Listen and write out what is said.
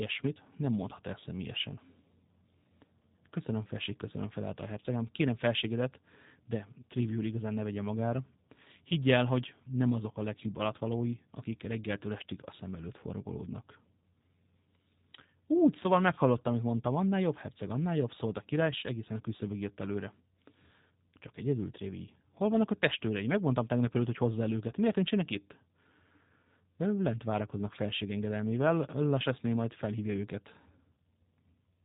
ilyesmit nem mondhat el személyesen. Köszönöm, felség, köszönöm, felállt a hercegem. Kérem felségedet, de Trivjúr igazán ne vegye magára. Higgy el, hogy nem azok a leghűbb alatvalói, akik reggeltől estig a szem előtt forgolódnak. Úgy, szóval meghallottam, amit mondtam, annál jobb, herceg, annál jobb, szólt a király, és egészen a küszöbig jött előre. Csak egyedül, Trévi. Hol vannak a testőrei? Megmondtam tegnap előtt, hogy hozzá őket. Miért nincsenek itt? Lent várakoznak felség engedelmével, Lasseszné majd felhívja őket.